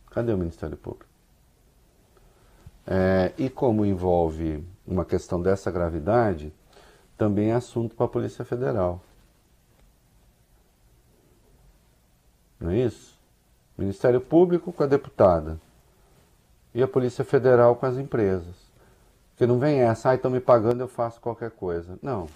Cadê o Ministério Público? É, e como envolve uma questão dessa gravidade, também é assunto para a Polícia Federal. Não é isso? Ministério Público com a deputada e a Polícia Federal com as empresas. Porque não vem essa, ah, estão me pagando, eu faço qualquer coisa. Não,